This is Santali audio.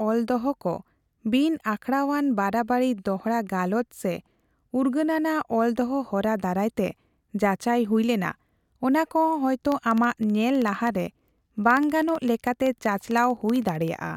ᱚᱞᱫᱚᱦᱚ ᱠᱚ ᱵᱤᱱ ᱟᱠᱷᱲᱟᱣᱟᱱ ᱵᱟᱨᱟᱵᱟᱨᱤ ᱫᱚᱲᱦᱟ ᱜᱟᱞᱚᱪ ᱥᱮ ᱩᱨᱜᱟᱹᱱᱟᱱᱟᱜ ᱚᱞᱫᱚᱦᱚ ᱦᱚᱨᱟ ᱫᱟᱨᱟᱭᱛᱮ ᱡᱟᱪᱟᱭ ᱦᱩᱭ ᱞᱮᱱᱟ, ᱚᱱᱟᱠᱚᱦᱚᱸ ᱦᱚᱭᱛᱚ ᱟᱢᱟᱜ ᱧᱮᱞ ᱞᱟᱦᱟᱨᱮ ᱵᱟᱝᱼᱜᱟᱱᱚᱜ ᱞᱮᱠᱟᱛᱮ ᱪᱟᱪᱟᱞᱟᱣ ᱦᱩᱭ ᱫᱟᱲᱮᱭᱟᱜᱼᱟ ᱾